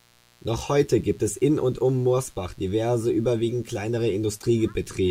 Noch heute gibt es in und um Morsbach diverse überwiegend kleinere Industriebetriebe